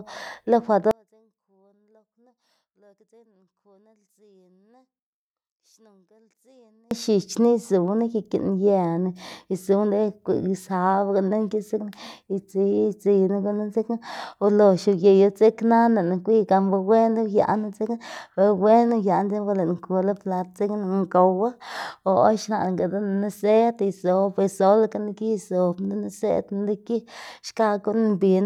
licuadora dzekna kuna lo knu uloga dzekna lëꞌná kuná ldzinna, nonga ldzina, x̱ichna izuwna y giꞌn yëna izuwma lego guꞌn uzabaganu lën gis idziy idziyná gunu dzekna ulox uyeyu dzeknana lëꞌná gwiy gan be wenla uyaꞌnu dzekna dela wenla uyaꞌnu dzeknana lëꞌná kula plat dzekna lëꞌna gowa o or xlaꞌngadená niszed izob izolagená gi izobná deniszedná go gi xkakga guꞌnnmbina